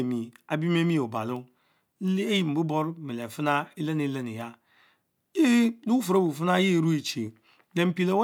lemie, abiemchmie Obala. Leh mbubow leh fina stentke Legbantal obalo, lan the soufum confima yyje rue chi mpie